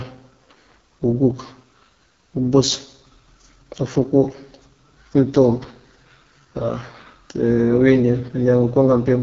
uguk, úbus, úfuuku untump ţí winjí, maanja ngënkoongan peengun